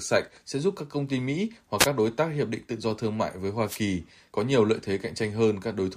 sạch sẽ giúp các công ty Mỹ hoặc các đối tác hiệp định tự do thương mại với Hoa Kỳ có nhiều lợi thế cạnh tranh hơn các đối